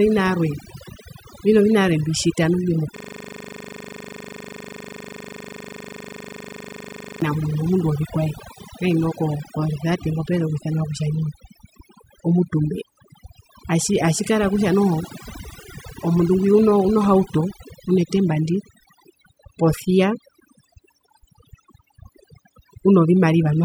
vina vyarwe mbivitjita nu mbimupa wovinamwinyo omundu wovikwae ngahino ko kozoresevate epokwisanewa kutja nai omutumbe atji atjikara kutja noho omundu ngwi uno hauto une temba ndi posia uno vimariva